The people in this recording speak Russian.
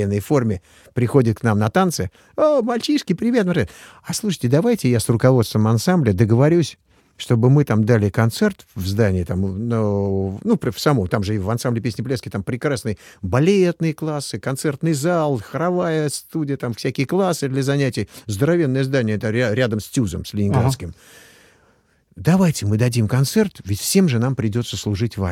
форме, приходит к нам на танцы. «О, мальчишки, привет!» привет. «А слушайте, давайте я с руководством ансамбля договорюсь, чтобы мы там дали концерт в здании, там, ну, ну в саму, там же и в ансамбле песни Плески там прекрасные балетные классы, концертный зал, хоровая студия, там всякие классы для занятий, здоровенное здание это рядом с Тюзом, с Ленинградским. Ага. Давайте мы дадим концерт, ведь всем же нам придется служить в